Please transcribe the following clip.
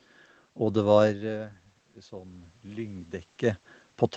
Og det var sånn lyngdekke på